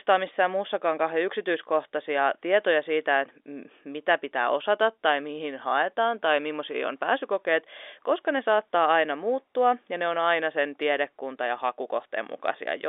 oikeastaan missään muussakaan kauhean yksityiskohtaisia tietoja siitä, että mitä pitää osata tai mihin haetaan tai millaisia on pääsykokeet, koska ne saattaa aina muuttua ja ne on aina sen tiedekunta- ja hakukohteen mukaisia.